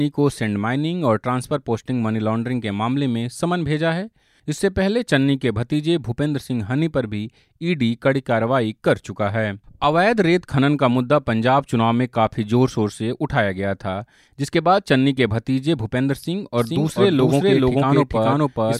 को sand mining और transfer posting money laundering के मामले में समन भेजा है इससे पहले चन्नी के भतीजे भूपेंद्र सिंह हनी पर भी ईडी कड़ी कार्रवाई कर चुका है अवैध रेत खनन का मुद्दा पंजाब चुनाव में काफी जोर शोर से उठाया गया था जिसके बाद चन्नी के भतीजे भूपेंद्र सिंह और दूसरे लोगों के ठिकानों पर इस